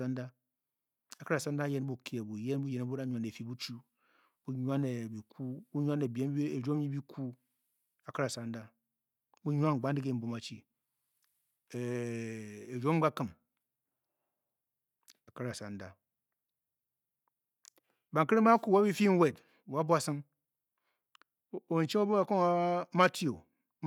akra-asanda. akara-asanda ayen bukie buyen buyene mbuu. bu da nwa ne efi buchwu. bunwane bi kwuu. bu nwane. biem mbi e ruom nyi bi keuu akara-sanda. bu nwa gegbaad ne kembuam achi e ruom gakim. akara-sanda bankere mbe akwu. ke bifi nwed wa bua sing. onyi cheng mu obonghe ba kang a a.